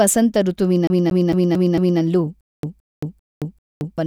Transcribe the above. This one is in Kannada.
ವಸಂತ ಋತುವಿನಲ್ಲೂ ಪ್ರದರ್ಶನವನ್ನು